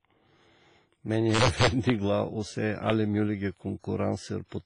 Men jeg er veldig glad å se alle mulige konkurranser på